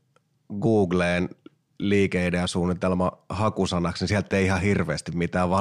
Googleen liikeide ja suunnitelma hakusanaksi, niin sieltä ei ihan hirveästi mitään